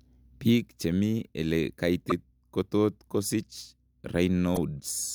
Biik chemii ele kaitit kotot kosich Raynaud's